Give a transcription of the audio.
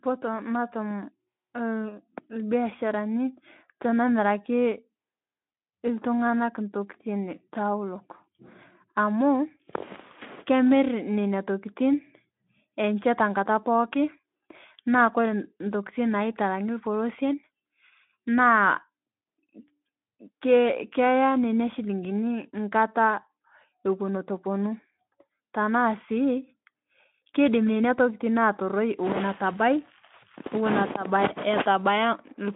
dupotoo natum lbiasharani tenemirakii ltung'anak ntokitin taulok amu kemir nenia tokitin enshee tankataa pookin naa kore ntokitin naitalang'i lpolosien naa keyaaa nenia shiling'inii nkata ewon etuu eponuu tanaa sii keidim nenia tokitin ataroi ewon etabai ewon etubaya